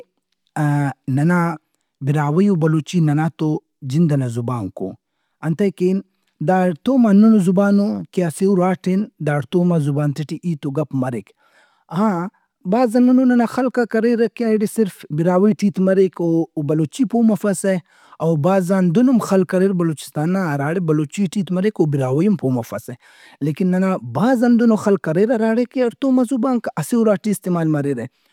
ننا براہوئی و بلوچی تو ننا جند ئنا زبانک اوانتئے کہ دا اڑتوما ہنُّنو زبان او کہ اسہ اُرا ٹِن دا اڑتوما زبانتے ٹی ہیت وگپ مریک۔ ہاں بھاز ہندنو ننا خلقاک اریرک کہ ایڑے صرف براہوئی ٹی ہیت مریک او بلوچی پو مفسہ اوبھازا ہندنوم خلق اریر بلوچستان نا ہراڑے بلوچی ٹی ہیت مریک او براہوئی ئے ہم پو مفسہ۔ لیکن نن بھاز خلق ہندنو اریر ہراڑے کہ ہڑتوما زبانک اسہ اُرا ٹی استعمال مریرہ۔